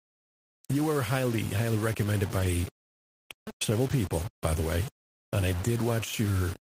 you were highly highly recommended by several people, by the way, and I did watch your